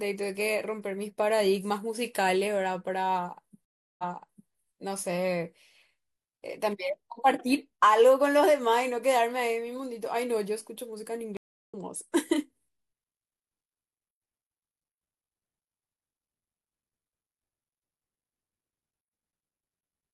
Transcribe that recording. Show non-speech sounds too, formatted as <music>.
y tuve que romper mis paradigmas musicales, ¿verdad? Para, no sé, eh, también compartir algo con los demás y no quedarme ahí en mi mundito. Ay, no, yo escucho música en inglés nomás. <laughs>